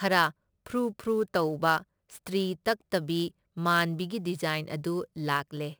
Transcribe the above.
ꯈꯔ ꯐ꯭ꯔꯨ ꯐ꯭ꯔꯨ ꯇꯧꯕ ꯁꯇ꯭ꯔꯤ ꯇꯛꯇꯕꯤ ꯃꯥꯟꯕꯤꯒꯤ ꯗꯤꯖꯥꯏꯟ ꯑꯗꯨ ꯂꯥꯛꯂꯦ꯫